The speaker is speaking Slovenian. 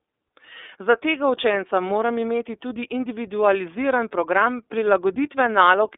Za tega učenca moram imeti tudi individualiziran program, prilagoditve nalog